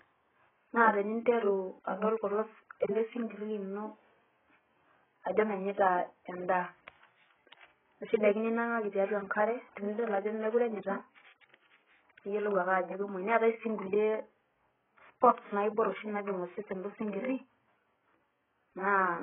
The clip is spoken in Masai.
naa teninteru adol kulo ele sinkirri lino ajo menyaita endaa . Inoshi daiki ninang`aki tiatua enkare tenidol ajo meekure enyaita niyiolou ake ajo kemuoi. Neetai sii nkulie spots naibor naajing osesen lo sinkirri naa